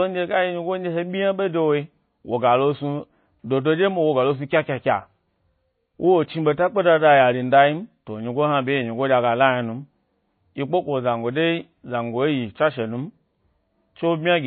long a yi nyigo nɗye he byi yna ɓe de wo yi woga lo snu dodo ɗye ma woga lo snu kyakya, wo chni ɓeta kpe dada yanin da yin, to nyigo hna bye yi nyigo nɗye a ga la ynamnu, yi kpeko zango de, zango yi tswashe num, tso byma bmya